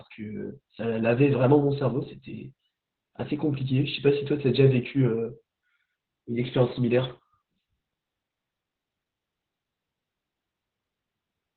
que ça lavait vraiment mon cerveau. C'était assez compliqué. Je sais pas si toi t'as déjà vécu euh, une expérience similaire.